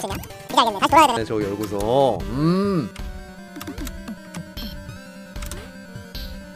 못했냐 이제 알겠네 다시 돌아와야 되네 저거 열고서 음